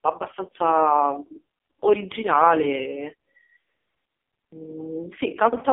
abbastanza originale. Mm, sì,